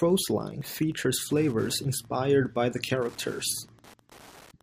Trolls line features flavors inspired by the characters.